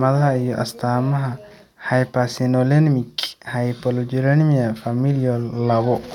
iyo astaamaha Hyperinsulinemic hypoglycemia familial lawo?